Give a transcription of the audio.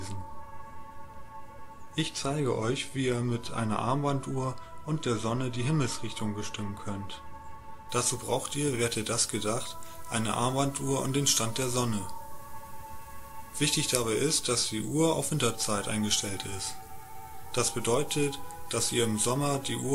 ich zeige euch, wie ihr mit einer Armbanduhr und der Sonne die Himmelsrichtung bestimmen könnt. Dazu braucht ihr, wer hätte das gedacht, eine Armbanduhr und den Stand der Sonne. Wichtig dabei ist, dass die Uhr auf Winterzeit eingestellt ist. Das bedeutet, dass ihr im Sommer die Uhr